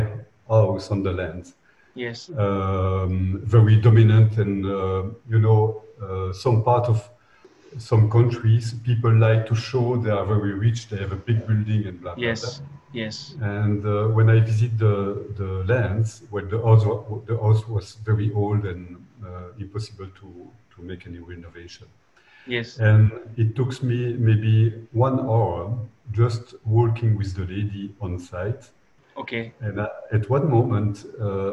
house on the land yes um, very dominant and uh, you know uh, some part of some countries people like to show they are very rich they have a big building and blah blah yes blah. yes and uh, when i visit the the lands where the house, the house was very old and uh, impossible to to make any renovation yes and it took me maybe one hour just walking with the lady on site Okay. And uh, at one moment, uh,